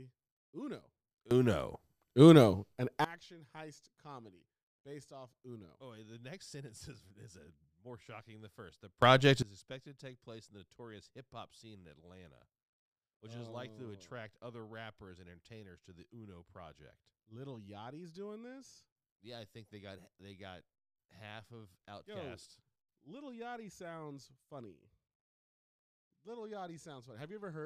Uno. Uno. Uno, an action heist comedy based off Uno. Oh, the next sentence is, is a, more shocking than the first. The project is expected to take place in the notorious hip hop scene in Atlanta, which oh. is likely to oh. attract other rappers and entertainers to the Uno project. Little Yachty's doing this? Yeah, I think they got they got half of OutKast. Yo, Little Yachty sounds funny. Little Yachty sounds funny. Have you ever heard